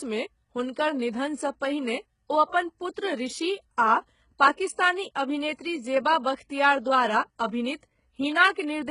हुनकर निधनसँ पहिने वो अपन पुत्र ऋषि आ पाकिस्तानी अभिनेत्री जेबा बख्तियार द्वारा अभिनीत हिनाक